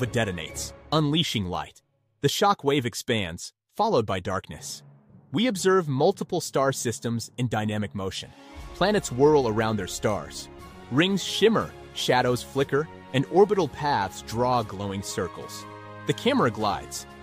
detonates, unleashing light. The shock wave expands, followed by darkness. We observe multiple star systems in dynamic motion. Planets whirl around their stars. Rings shimmer, shadows flicker, and orbital paths draw glowing circles. The camera glides.